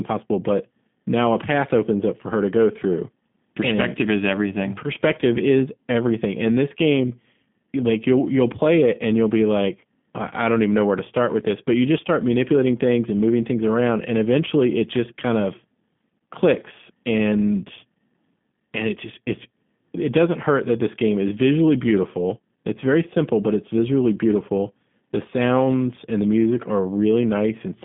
impossible, but now a path opens up for her to go through. Perspective and is everything. Perspective is everything. And this game, like you'll you'll play it and you'll be like, I, I don't even know where to start with this. But you just start manipulating things and moving things around, and eventually it just kind of clicks and and it just it's it doesn't hurt that this game is visually beautiful. It's very simple, but it's visually beautiful. The sounds and the music are really nice and